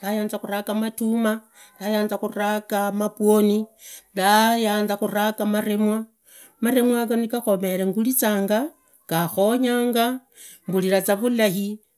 ndayanza khuraga matumaa, ndayanza khuraga mabwoni, khuraga maremwa, maremwa yaga nigakhomere ngurizenya gakhonyanga mbuvivaza vulai,